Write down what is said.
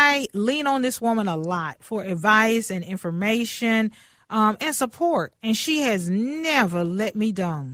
lean on this woman a lot for advice and information um, and support, and she has never let me down.